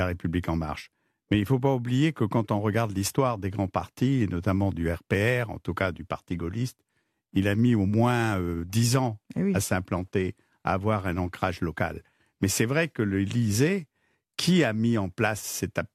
La République en marche. Mais il ne faut pas oublier que quand on regarde l'histoire des grands partis, et notamment du RPR, en tout cas du Parti gaulliste, il a mis au moins euh, dix ans eh à s'implanter, à avoir un ancrage local. Mais c'est vrai que l'Élysée, qui a mis en place